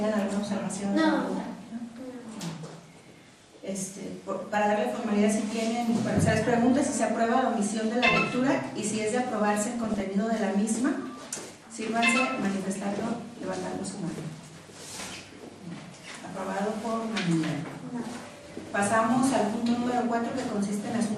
alguna observación. No. Este, para darle formalidad si tienen bueno, se les pregunta si se aprueba la omisión de la lectura y si es de aprobarse el contenido de la misma Sírvanse manifestando, levantando su mano. Aprobado por unanimidad Pasamos al punto número 4 que consiste en